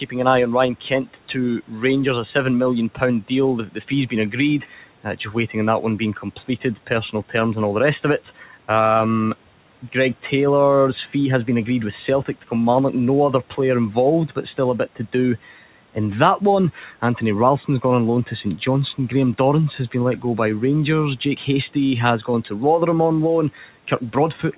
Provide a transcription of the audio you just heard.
keeping an eye on Ryan Kent to Rangers, a £7 million deal. The, the fee's been agreed, uh, just waiting on that one being completed, personal terms and all the rest of it. Um, Greg Taylor's fee has been agreed with Celtic to Kilmarnock. No other player involved, but still a bit to do in that one. Anthony Ralston's gone on loan to St Johnstone. Graham Dorrans has been let go by Rangers. Jake Hastie has gone to Rotherham on loan. Kirk Broadfoot